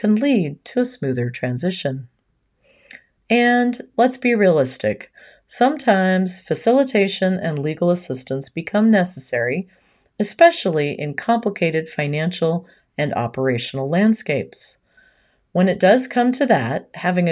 can lead to a smoother transition. And let's be realistic. Sometimes facilitation and legal assistance become necessary, especially in complicated financial and operational landscapes. When it does come to that, having a